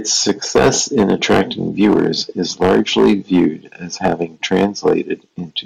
success in attracting viewers is largely viewed as having translated into